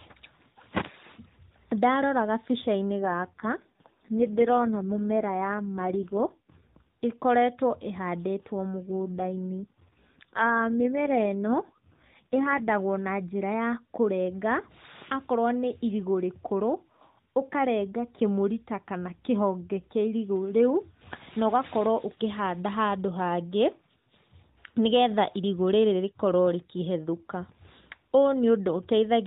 Ndarora gabica-inĩ gaka, nĩ ndĩrona mũmera ya marigũ, ĩkoretwo ĩhandĩtwo mũgũnda-inĩ, mĩmera ĩno ĩhandagwo na njĩra ya kũrenga akorwo nĩ irigũ rĩkũrũ, ũkarenga kĩmũrita kana kĩhonge kĩa irigũ rĩu, nogakorwo ũkĩhanda handũ hangĩ nĩgetha irigũ rĩrĩ rĩkorwo rĩkĩhethũka, ũũ nĩ ũndũ ũteithagĩrĩria